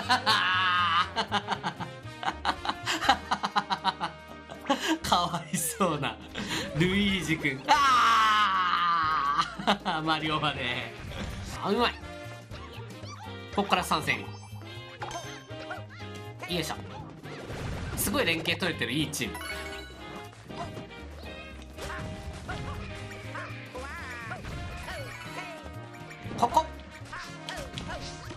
ああ かわいそうなルイージ君ああま あ龍まであうまいこっから参戦よいしょすごい連携取れてるいいチームここ